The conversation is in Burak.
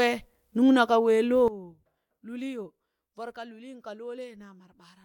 kwee, nungna ka ween loo lulii yo voro ka luliin ka lolee na mare ɓaaranung,